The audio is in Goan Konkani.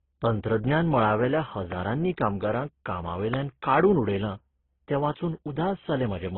तंत्रज्ञान मळावेल्या हज्जारांनी कामगारांक कामावेल्यान काडून उडयलां तें वाचून उदास जालें म्हाजें मन.